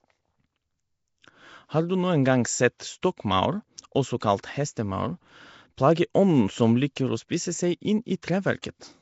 Har du noen gang sett stokkmaur, også kalt hestemaur, plageånden som liker å spise seg inn i treverket?